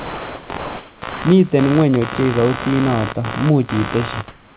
Miten ingweny ochei sautitnoto muuch itesyi